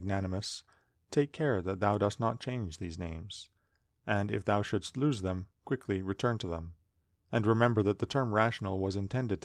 magnanimous, take care that thou dost not change these names; and if thou shouldst lose them, quickly return to them; and remember that the term rational was intended